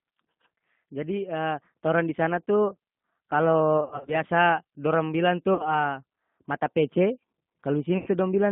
jadi torang di sana tu kalo biasa dorang bilang tu mata pece kalo di sini tu dong bilang